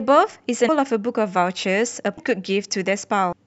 above is an of a book of vouchers a could give to their spouse